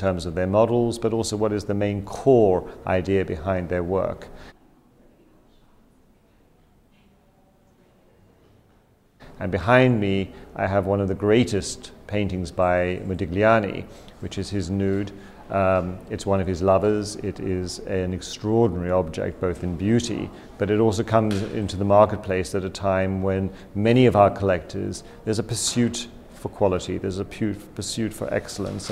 terms of their models, but also what is the main core idea behind their work. And behind me, I have one of the greatest paintings by Modigliani, which is his nude. Um, it's one of his lovers. It is an extraordinary object, both in beauty, but it also comes into the marketplace at a time when many of our collectors, there's a pursuit for quality, there's a pursuit for excellence.